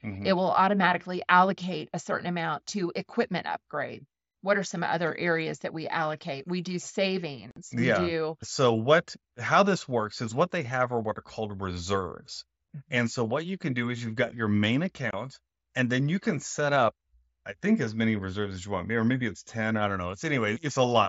Mm-hmm. It will automatically allocate a certain amount to equipment upgrade. What are some other areas that we allocate? We do savings. Yeah. We do. So what how this works is what they have are what are called reserves. Mm-hmm. And so what you can do is you've got your main account, and then you can set up, I think, as many reserves as you want, or maybe it's 10, I don't know. It's anyway, it's a lot.